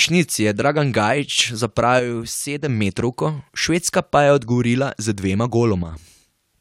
končnici je Dragan Gajić zapravil sedemmetrovko, Švedska pa je odgovorila z dvema goloma.